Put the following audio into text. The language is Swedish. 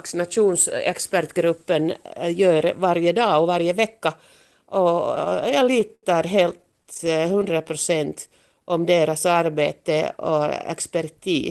vaccinationsexpertgruppen gör varje dag och varje vecka och jag litar helt 100 eh, procent om deras arbete och expertis.